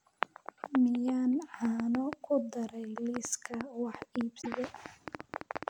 Miyaan caano ku daray liiska wax iibsiga?